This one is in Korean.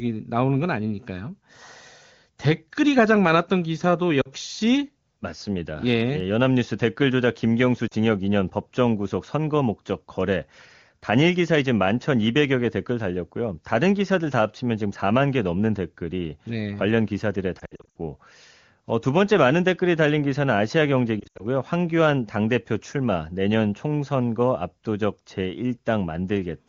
여기 나오는 건 아니니까요. 댓글이 가장 많았던 기사도 역시 맞습니다. 예. 예 연합뉴스 댓글 조작 김경수 징역 2년 법정 구속 선거 목적 거래 단일 기사에 지금 11,200여 개 댓글 달렸고요. 다른 기사들 다 합치면 지금 4만 개 넘는 댓글이 네. 관련 기사들에 달렸고 어, 두 번째 많은 댓글이 달린 기사는 아시아경제 기사고요. 황교안 당대표 출마, 내년 총선거 압도적 제1당 만들겠다.